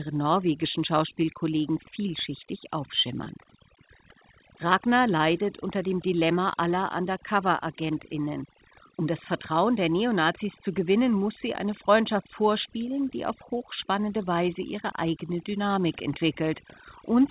norwegischen Schauspielkollegen vielschichtig aufschimmern. Ragnar leidet unter dem Dilemma aller Undercover-AgentInnen. Um das Vertrauen der Neonazis zu gewinnen, muss sie eine Freundschaft vorspielen, die auf hochspannende Weise ihre eigene Dynamik entwickelt. Und